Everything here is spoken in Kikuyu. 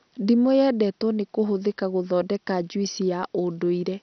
Ndimũ yendetwo nĩ kũhũthĩka gũthondeka juici ya ũndũire